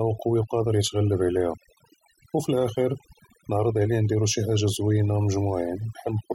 קְוִי וְקָאדֶר יִתְעַ'לֶב עָלֵיהָ, וְפֶּאלְאַחִ'יר נְעְרֶץ עָלִיה נְדִירוּ שִי חַאגָ'ה זְוִינָה מְגְ'מֻועִין בְּחַאל נְחְ'רְגוּ